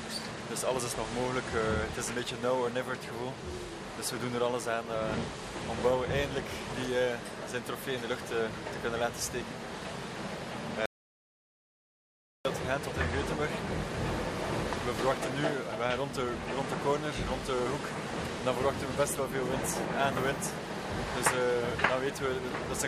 Dus alles is nog mogelijk. Eh, het is een beetje now or never het gevoel. Dus we doen er alles aan eh, om bouwen eindelijk die, eh, zijn trofee in de lucht te kunnen laten steken. mijl te gaan tot in Göteborg. We verwachten nu, we gaan rond de, rond de corner, rond de hoek. En dan verwachten we best wel veel wind aan de wind. Dus dan weten we, dat zijn